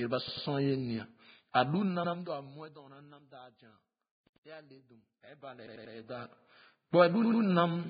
ɛrɛ ba sor ye nya alu nam lo a muɛ dorna nam daa zien é a le dum ɛɛ ba lɛɛ daa kpuɛ in nam